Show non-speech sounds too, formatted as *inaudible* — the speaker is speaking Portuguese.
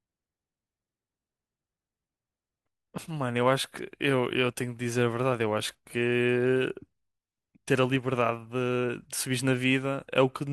*laughs* Mano, eu acho que. Eu, eu tenho de dizer a verdade, eu acho que ter a liberdade de, de subir na vida é o que